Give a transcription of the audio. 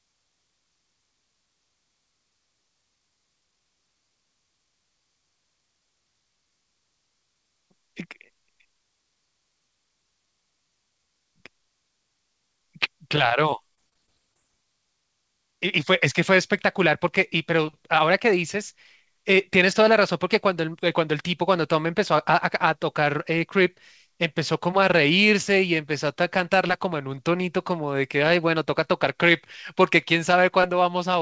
Claro. Y, y fue, es que fue espectacular porque, y, pero ahora que dices, eh, tienes toda la razón porque cuando el, eh, cuando el tipo, cuando Tom empezó a, a- a tocar eh, Creep, empezó como a reírse y empezó a ta- cantarla como en un tonito como de que, ay, bueno, toca tocar Creep porque quién sabe cuándo vamos a